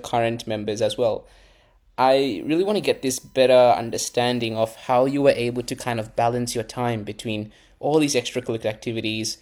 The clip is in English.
current members as well. I really want to get this better understanding of how you were able to kind of balance your time between all these extracurricular activities,